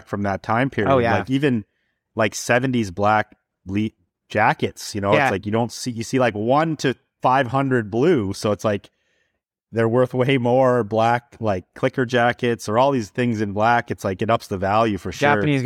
from that time period. Oh yeah, like even like seventies black le- jackets. You know, yeah. it's like you don't see you see like one to five hundred blue. So it's like they're worth way more black like clicker jackets or all these things in black. It's like it ups the value for sure. Japanese